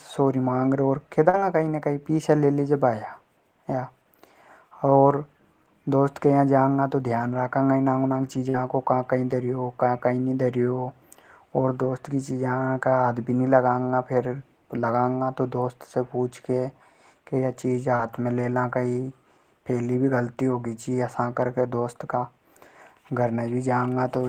मांग लेंगा। अर के देंगा के पिसा ले लीजे भाया। अर दोस्त के या जांगा तो ध्यान राखांगा चीजा को। का कई धरयो। कई नी धरयो। फेर हाथ भी नी लगांगा दोस्त की चीजा के। लगांगा तो दोस्त से पूछ के। फैली भी गलती होगी ची। असा कर के दोस्त के या जांगा तो